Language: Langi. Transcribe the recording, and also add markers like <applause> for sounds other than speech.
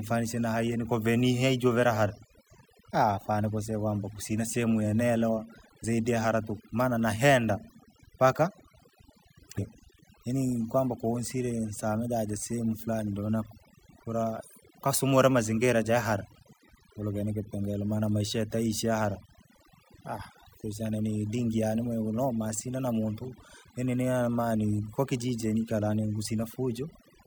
fananishe nahai nikovuni haijuvira hara, <hesitation> fani nikusire kwanba kusina sehemu yenelewa, zaidi ya hara tuku. Maana nahenda, mpaka! yanii kwamba kansiree nisami jajesehemu fulani ndomaana ku- kura kasumura mazingira jahara. Uluka ni kipengele maana maisha yotaishi ya hara, <hesitation> fisi yaani ni dingi yani nama asina na muntu, yanii ni amani kokijiji nikekala nini kisina fujoo.